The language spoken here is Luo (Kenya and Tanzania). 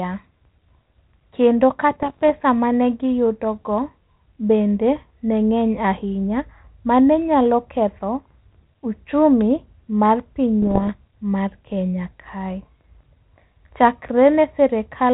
Kendo kata pesa mane giyudogo, bende ne ng'eny ahinya mane nyalo ketho uchumi mar pinywa mar Kenya kae. Chakre ne sirikal